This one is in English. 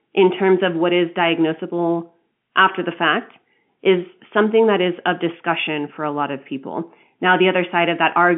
in terms of what is diagnosable after the fact is something that is of discussion for a lot of people. Now, the other side of that